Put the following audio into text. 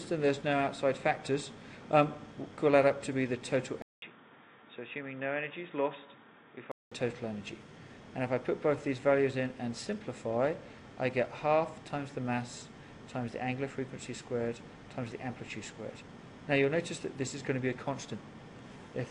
and there's no outside factors, um, will add up to be the total energy. So assuming no energy is lost, we find the total energy. And if I put both these values in and simplify, I get half times the mass times the angular frequency squared times the amplitude squared. Now you'll notice that this is going to be a constant. If